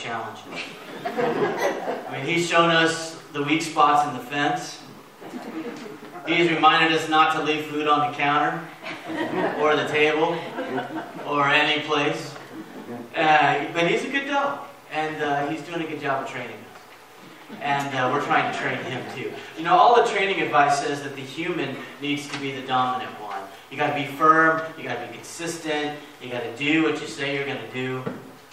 challenges. I mean, he's shown us the weak spots in the fence. He's reminded us not to leave food on the counter or the table or any place. Uh, but he's a good dog, and uh, he's doing a good job of training us. And uh, we're trying to train him too. You know, all the training advice says that the human needs to be the dominant one. You got to be firm, you got to be consistent, you got to do what you say you're going to do.